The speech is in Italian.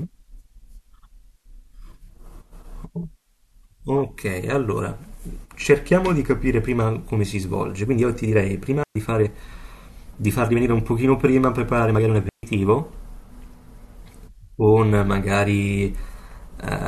Ok, allora cerchiamo di capire prima come si svolge. Quindi io ti direi prima di fare, di farli venire un pochino prima, preparare magari un aperitivo con magari